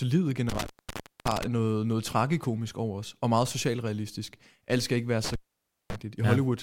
til livet generelt, noget, noget tragikomisk over os, og meget socialrealistisk. Alt skal ikke være I ja. Hollywood,